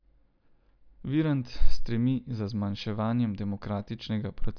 Virant stremi za zmanjševanjem demokratičnega